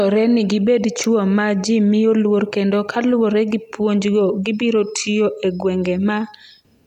ni gibed chwo ma ji miyo luor kendo kaluwore gi puonjgo gibiro tiyo e gwenge ma